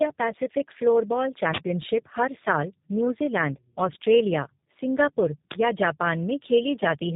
Pacific floorball championship हर साल New Zealand, Australia, Singapore या जापान में खेली जाती